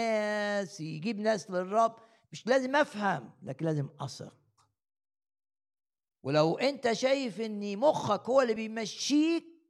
ناس يجيب ناس للرب مش لازم افهم لكن لازم اثق ولو انت شايف ان مخك هو اللي بيمشيك